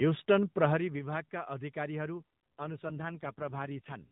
Houston प्रहरी विभागका अधिकारीहरू अनुसन्धानका प्रभारी छन्।